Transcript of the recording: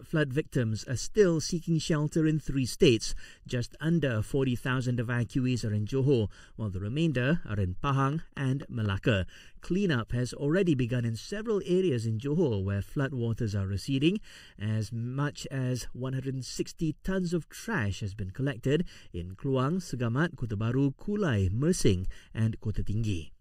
flood victims are still seeking shelter in three states. Just under 40,000 evacuees are in Johor, while the remainder are in Pahang and Malacca. Cleanup has already begun in several areas in Johor where floodwaters are receding. As much as 160 tons of trash has been collected in Kluang, Segamat, Kota Baru, Kulai, Mersing, and Kota Tinggi.